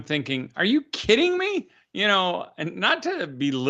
thinking, are you kidding me? You know, and not to